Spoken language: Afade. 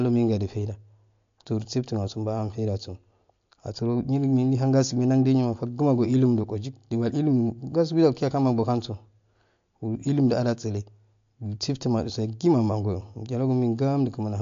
mai gaje faide tunsuntu jasu mahamu faidaso aseroyinme jai han gasibedajijan fakma ko ilemurong yik jaman ilemu gasibe yankahun lauhanzo uro ileme harasele atenmadusole umangoyo umchalogo amaoganju gmani aha